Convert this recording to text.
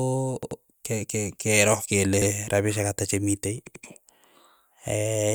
koo ke- ke- kero kele rapishek ata chemite,